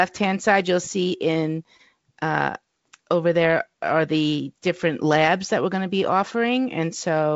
left hand side, you'll see in uh, over there are the different labs that we're going to be offering. And so